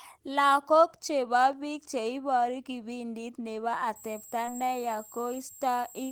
Lenguk chebok biik cheibaru kibindit nebo atemta neya keistoo ik